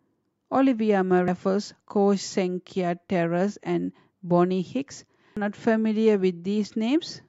Olivia Mariamne Raffles Koh Seng Kiat Terence and Bonny Hicks not familiar with these names